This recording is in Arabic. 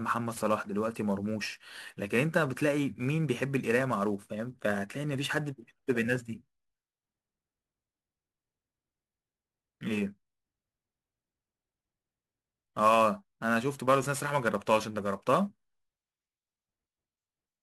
محمد صلاح دلوقتي مرموش لكن انت بتلاقي مين بيحب القرايه معروف فاهم فهتلاقي ان مفيش حد بيحب الناس دي ايه اه انا شفت برضه ناس صراحه ما جربتهاش انت جربتها